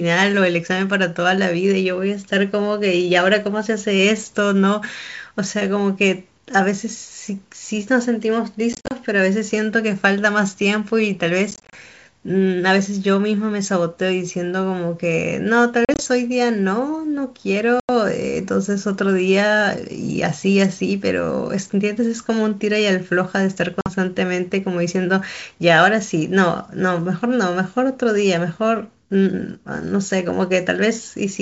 final o el examen para toda la vida y yo voy a estar como que, ¿y ahora cómo se hace esto? ¿No? O sea, como que a veces sí, sí nos sentimos listos, pero a veces siento que falta más tiempo y tal vez mm, a veces yo misma me saboteo diciendo como que no, tal vez hoy día no, no quiero, eh, entonces otro día y así, así, pero es- ¿entiendes? Es como un tira y afloja de estar constantemente como diciendo ya, ahora sí, no, no, mejor no, mejor otro día, mejor... mm, ah, No sé, como que tal vez, y